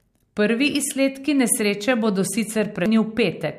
Prvi izsledki nesreče bodo sicer predstavljeni v petek.